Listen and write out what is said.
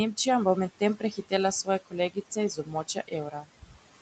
Nemčija bo medtem prehitela svoje kolegice iz območja evra.